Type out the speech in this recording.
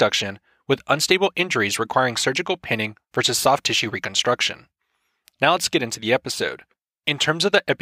reduction with unstable injuries requiring surgical pinning versus soft tissue reconstruction. Now let's get into the episode. In terms of the